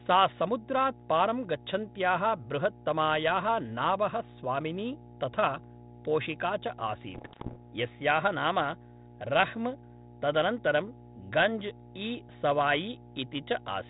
सा समुद्रात् पारं गच्छन्त्याः बृहत्तमायाः नावः स्वामिनी तथा पोषिका च आसीत्, यस्याः नाम रह्म्, तदनन्तरं गञ्ज इ सवायि इति च आसीत्।